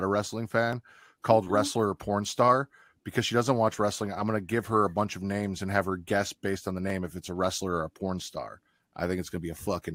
a wrestling fan, called mm-hmm. Wrestler or Porn Star because she doesn't watch wrestling. I'm going to give her a bunch of names and have her guess based on the name if it's a wrestler or a porn star. I think it's going to be a fucking